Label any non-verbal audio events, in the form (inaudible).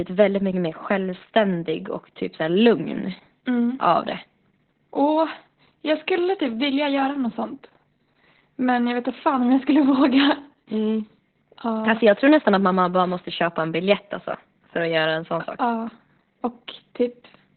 väldigt mycket mer självständig och typ så här lugn mm. av det. Och jag skulle typ vilja göra något sånt. Men jag vet inte fan om jag skulle (laughs) våga. Mm. Uh. Alltså jag tror nästan att mamma bara måste köpa en biljett alltså för att göra en sån sak. Ja, uh. och typ